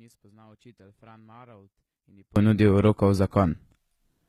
ponudil roko v zakon.